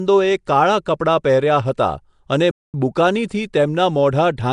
કાળા કપડા પહેર્યા હતા અને બુકાનીથી તેમના મોઢા